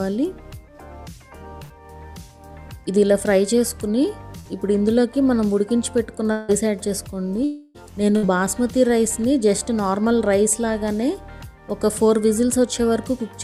ఇది ఇలా ఫ్రై చేసుకుని ఇప్పుడు ఇందులోకి మనం ఉడికించి పెట్టుకున్న రైస్ యాడ్ చేసుకోండి నేను బాస్మతి రైస్ని జస్ట్ నార్మల్ రైస్ లాగానే ఒక ఫోర్ విజిల్స్ వచ్చే వరకు కుక్